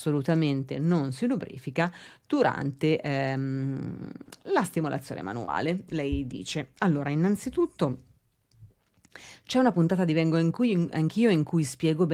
assolutamente non si lubrifica durante ehm, la stimolazione manuale, lei dice. Allora, innanzitutto... C'è una puntata di Vengo in cui, in, anch'io in cui spiego